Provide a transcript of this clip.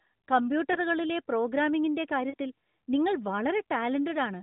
! കമ്പ്യൂട്ടറുകളിലെ പ്രോഗ്രാമിംഗിന്‍റെ കാര്യത്തിൽ നിങ്ങൾ വളരെ ടാലന്‍റഡ് ആണ് .